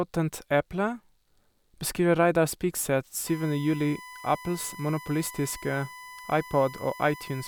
råttent eple» beskriver Reidar Spigseth 7. juli Apples monopolistiske iPod- og